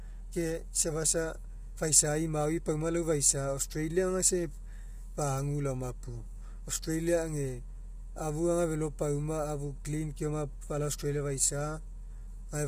ke isa safa sa faisai imaui pauma lau faisa. Australia'i paisa fa'agu laoma puo australia aga ega afu felo pauma afu clean keoma puo falao australia faisa gae